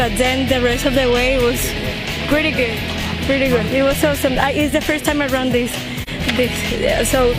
but then the rest of the way was Pretty good, pretty good. It was awesome. I, it's the first time I run this, this. So